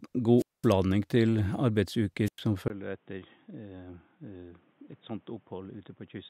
god oppladning til arbeidsuker som følger etter et sånt opphold ute på kysten,